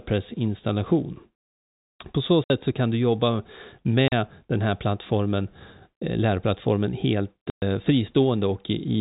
Wordpress-installation. På så sätt så kan du jobba med den här plattformen eh, läroplattformen helt eh, fristående och i